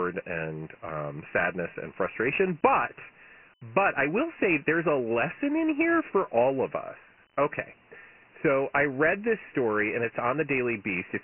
and um, sadness and frustration. But but I will say there's a lesson in here for all of us. Okay. So I read this story and it's on the Daily Beast if